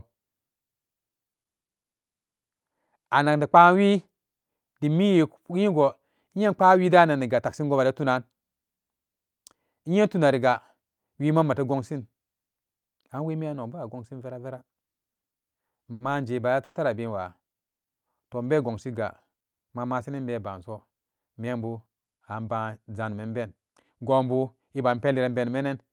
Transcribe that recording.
a nak ne obaa wi dim miwe ku nyego inye in pbaawi da niga takshin gon mate tuunan, inye tuuna rigaa wima mate gongshin an wemiyan nok bewo gonshin vera vera maan je baara tara abin waa, to inbe gongsi ga ma masenin be pbanso, membu an poban zanuman be, gonbu ɛman pen leban benu menen